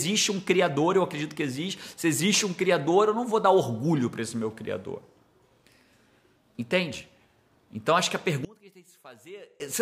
existe um Criador, eu acredito que existe, se existe um Criador, eu não vou dar orgulho para esse meu Criador. Entende? Então acho que a pergunta que a gente tem que se fazer, você